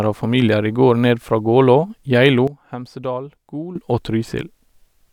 av familier i går ned fra Gålå , Geilo, Hemsedal , Gol og Trysil.